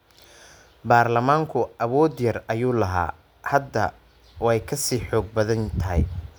Baarlamaanku awood yar ayuu lahaa. Hadda way ka sii xoog badan tahay.